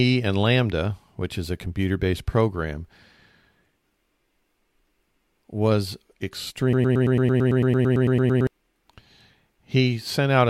he and LaMDA, which is a computer based program, was extremely He sent out